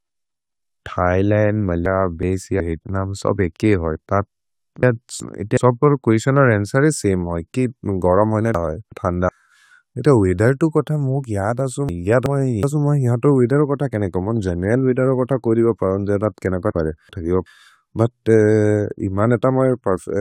Thailand, Malaysia, Vietnam सब् एके होइ इते सबर् कुएस्तिओनर् अन्सरे सेम् होइ कि गरम् होइ न थन्द होइ इते वेअथेर् तु कोथ मु यद् असु। मय् यद् असु मय् यतो वेअथेर् रो कोथ केने चोम्मोन् गेनेरल् वेअथेर् रो कोथ कोरिबो परो ज तत् केन कोथ हिब परे। भुत् इमन् एत मय्